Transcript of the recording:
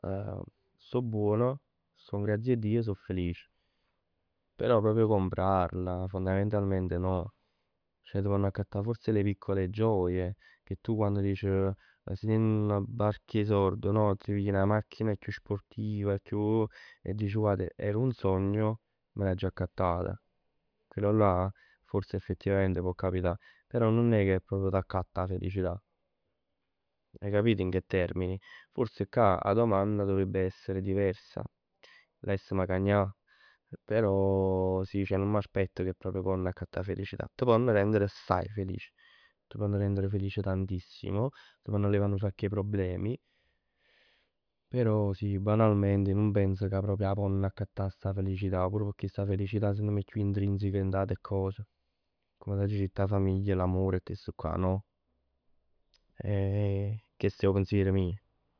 Sto buono, sto n'grazia 'e Dio, so felic. Però proprio comprarla fondamentalmente no. Ceh s' ponn accattà forse le piccole gioie che tu dici. Si tien 'na barca 'e sord no? T' pigli 'na macchina chiù sportiva. Dici ua era un sogno e me l'aggio accattata. Quello là forse effettivamente pò capità. Però nun è ca proprio t'accatt 'a felicità. Forse cà 'a domanda dovrebbe essere diversa. L'avessem cagnà. Però sì nun m'aspetto che proprio quann t'accatt 'a felicità. T' ponn rendere assaje felici. T' ponn rendere felici tantissimo. T' ponn levà nu sacco 'e problemi. Però sì banalmente ij nun penso che proprio 'a ponn accattà sta felicità, pure pecchè secondo me 'a felicità è chiù intrinseca dint 'a ate cose. Come t'aggio ditt, 'a famiglia, l'amore e chestu'ccà no? Chest è 'o pensier mij.